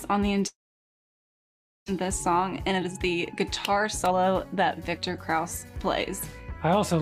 on the entire not this song, and it is the guitar solo that Viktor Krauss plays. I also